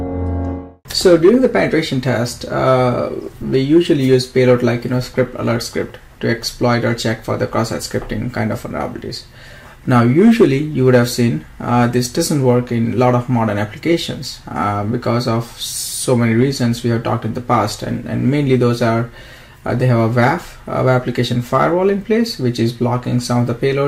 So during the penetration test, uh, we usually use payload like you know script alert script to exploit or check for the cross-site scripting kind of vulnerabilities. Now usually you would have seen uh, this doesn't work in a lot of modern applications uh, because of so many reasons we have talked in the past and, and mainly those are uh, they have a WAF, a web application firewall in place which is blocking some of the payloads